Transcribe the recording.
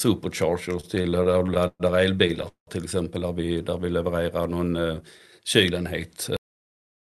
superchargers till där vi laddar elbilar till exempel där vi, där vi levererar någon kylenhet